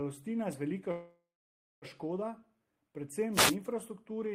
Žalosti nas velika škoda, predvsem na infrastrukturi,